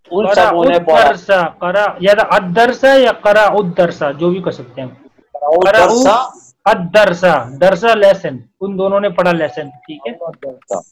उन सबों ने पढ़ा करा या तो अदरसा या करा उदरसा जो भी कर सकते हैं अदरसा दरसा लेसन उन दोनों ने पढ़ा लेसन ठीक है हाँ